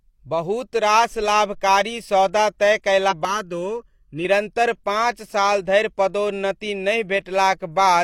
बहुत रास लाभकारी सौदा तय कयलाक बादो निरन्तर पाँच साल धरि पदोन्नति नहि भेटबाक बाद